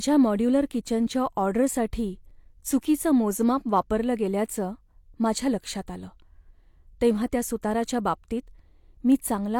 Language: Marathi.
माझ्या मॉड्यूलर किचनच्या ऑर्डरसाठी चुकीचं मोजमाप वापरलं गेल्याचं माझ्या लक्षात आलं तेव्हा त्या सुताराच्या बाबतीत मी चांगलाच